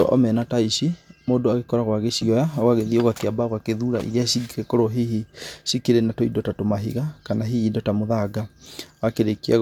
omena ta ici, mundũ agĩkoragwa agĩcioya ũgagĩthiĩ ũgakĩamba ũgagĩthura iria cingĩkorwo hihi cikĩrĩ na tũindo ta tũmahiga kana hihi indo ta mũthanga. Wakĩrĩkia